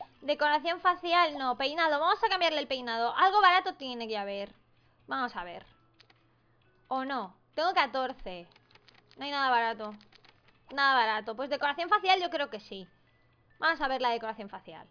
Decoración facial, no. Peinado, vamos a cambiarle el peinado. Algo barato tiene que haber. Vamos a ver. ¿O no? Tengo 14. No hay nada barato. Nada barato. Pues decoración facial yo creo que sí. Vamos a ver la decoración facial.